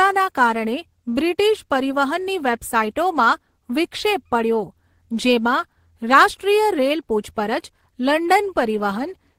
કારણે બ્રિટિશ પરિવહનની વેબસાઈટોમાં વિક્ષેપ પડ્યો, જેમાં રાષ્ટ્રીય રેલ પૂછપરછ, લંડન પરિવહન,